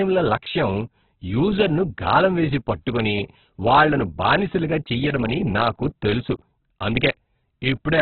గేమ్ల లక్ష్యం యూజర్ను గాలం వేసి పట్టుకొని, వాళ్ళను బానిసలుగా చెయ్యడమని నాకు తెలుసు, అందుకే ఇప్పుడే